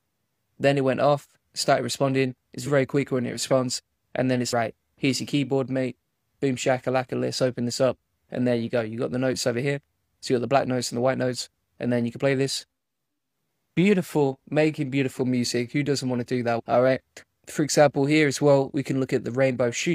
Then it went off, started responding. It's very quick when it responds. And then it's right, here's your keyboard, mate. Boom, shakalaka, let's open this up. And there you go. You got the notes over here. So you got the black notes and the white notes. And then you can play this. Beautiful, making beautiful music. Who doesn't want to do that? All right. For example, here as well, we can look at the rainbow